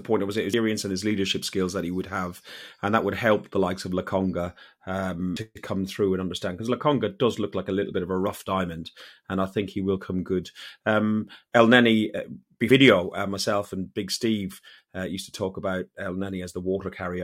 point. It was his experience and his leadership skills that he would have, and that would help the likes of Lokonga um, to come through and understand. Because Lokonga does look like a little bit of a rough diamond, and I think he will come good. Um, Elneny, uh, before video, uh, myself and Big Steve uh, used to talk about Elneny as the water carrier,